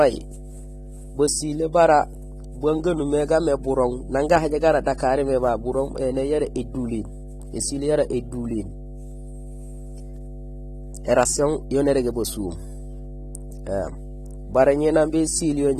may, basilé bara bugaan gaan umimé gaamé burong nang gahaja gara Dakar mé babu burong bara éduliin, ésiil yara éduliin. Ērasihon yo nérégé basuum, baré nang bésiil